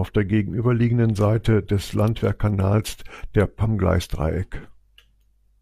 auf der gegenüberliegenden Seite des Landwehrkanals der Park am Gleisdreieck.